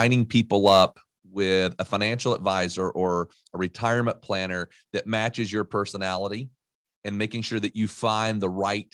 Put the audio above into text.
lining people up with a financial advisor or a retirement planner that matches your personality and making sure that you find the right